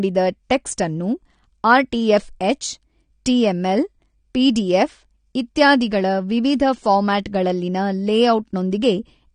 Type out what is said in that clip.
ಮಾಡಿದ ಟೆಕ್ಸ್ಟ್ ಅನ್ನು RTF HTML, PDF, ಇತ್ಯಾದಿಗಳ ವಿವಿಧ ಫಾರ್ಮ್ಯಾಟ್ ಗಳಲ್ಲಿನ ಲೆಔಟ್ ನೊಂದಿಗೆ